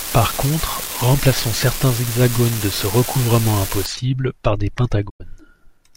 Par contre, remplaçons certains hexagones de ce recouvrement impossible par des pentagones.